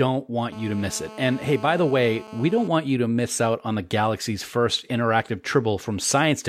don't want you to miss it. And hey, by the way, we don't want you to miss out on the Galaxy's first interactive Tribble from Science